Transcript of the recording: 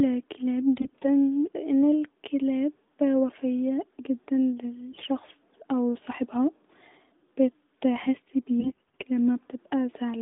بالعربيه-لانها بتبقي اكتر